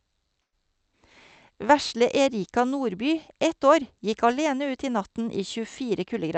Vesle Erika Nordby, ett år, gikk alene ut i natten i 24 kuldegrader.